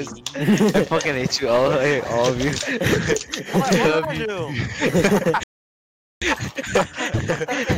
me. I fucking hate you all, all of you. I